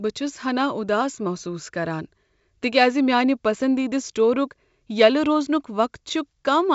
بہٕ چھس ہناہ اُداس محسوس کران تکیازِ میانِہ پسندیدٕ سٹورک یلہٕ روزنک وقت چھ کم